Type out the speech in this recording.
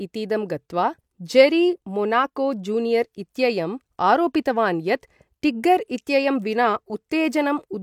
इतीदं गत्वा Jerry Monaco junior इत्ययम् आरोपितवान् यत् टिग्गर् इत्ययं विना उत्तेजनम्